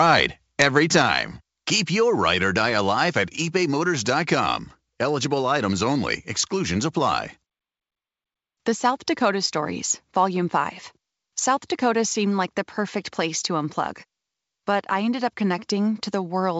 ride every time. Keep your ride or die alive at ebaymotors.com. Eligible items only, exclusions apply. The South Dakota Stories, Volume 5. South Dakota seemed like the perfect place to unplug. But I ended up connecting to the world